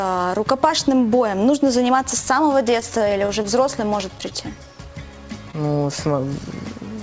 а, рукопашным боем нужно заниматься с самого детства или уже взрослый может прийти? Ну,